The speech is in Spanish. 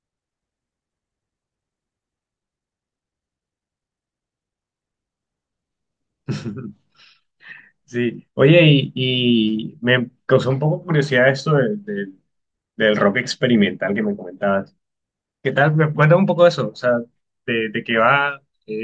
Sí, oye, y, y me causó un poco curiosidad esto de- de- del rock experimental que me comentabas. ¿Qué tal? Me cuenta un poco de eso, o sea, de, de qué va,